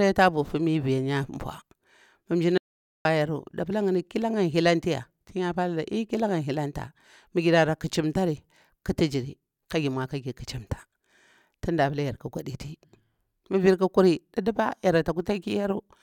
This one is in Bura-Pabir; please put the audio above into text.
rita buhu mi vi nyabwa, mah nyina yaru da pala ngani kilan an hilanti ya, tin ya palada tin ya palaɗa ti kilau an huilanta, mi girarah ƙuamtari ƙuti giri kajir nmu kajir kacimta, tin da palah yar ka gwaditi mah vir kuh kuri ɗuɗɗupa yarata ƙutalir yaru,